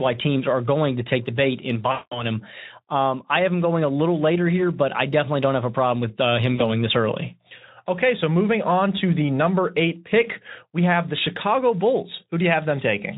why teams are going to take the bait and bite him. Um, I have him going a little later here, but I definitely don't have a problem with uh, him going this early. Okay, so moving on to the number eight pick, we have the Chicago Bulls. Who do you have them taking?